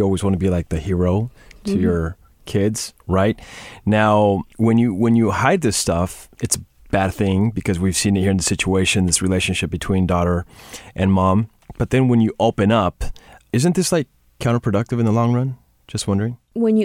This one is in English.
always want to be like the hero to mm-hmm. your kids, right? Now, when you when you hide this stuff, it's a bad thing because we've seen it here in the situation, this relationship between daughter and mom. But then when you open up, isn't this like counterproductive in the long run? Just wondering. When you